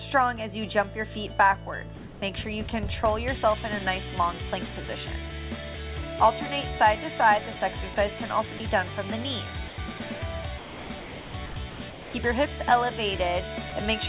strong as you jump your feet backwards. Make sure you control yourself in a nice long plank position. Alternate side to side. This exercise can also be done from the knees. Keep your hips elevated and make sure